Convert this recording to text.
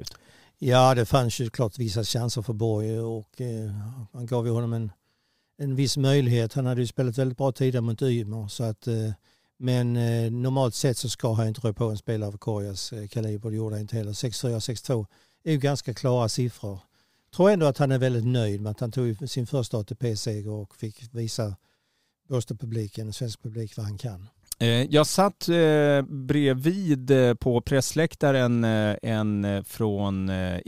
Ja, det fanns ju klart vissa chanser för Borg och eh, han gav ju honom en, en viss möjlighet. Han hade ju spelat väldigt bra tidigare mot Ymer så att eh, men eh, normalt sett så ska han inte rå på en spelare av Korgas eh, kaliber. Det gjorde han inte heller. 6-4, 6-2 är ju ganska klara siffror. Tror ändå att han är väldigt nöjd med att han tog sin första ATP-seger och fick visa Båstadpubliken, svensk publik, vad han kan. Eh, jag satt eh, bredvid eh, på pressläktaren en från